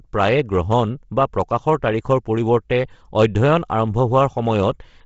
প্ৰায়ে গ্ৰহণ বা প্ৰকাশৰ তাৰিখৰ পৰিৱৰ্তে অধ্যয়ন আৰম্ভ হোৱাৰ সময়ত